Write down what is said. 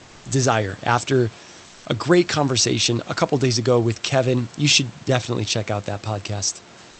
desire after a great conversation a couple days ago with Kevin. You should definitely check out that podcast.